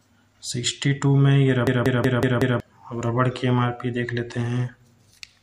sixty two में ये रबड़ अब रबड़ की एमआरपी देख लेते हैं